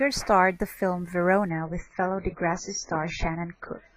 starred the film "Verona" with fellow Degrassi star Shannon Kook.